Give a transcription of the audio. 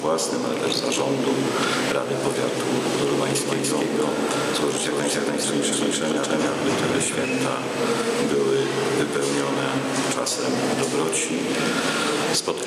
własnym, ale też zarządu Rady Powiatu Lubelskiego złożyć jak najserdeczniejsze życzenia, by te święta były wypełnione czasem dobroci, spotkań